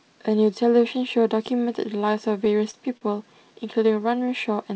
a new television show documented the lives of various people including Runme Shaw and